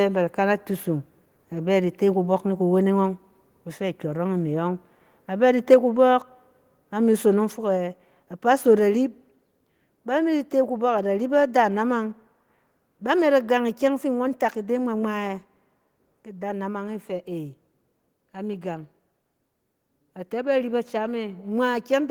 bɛ da da kana tusung ne ba bɛ ba di te kubↄk ni kuweneng ↄng, ku fɛ kyↄrↄng e me yↄng. A bɛ di te kubↄk, a mi sonong fok ɛ, a pastor de rip, bami te kubↄk ada rip ada naming bami da gang ikyɛng fi ngↄn tak ide ngma-ngma ɛ? Kɛ da namang e fɛ ey ami gang. A tɛ ne,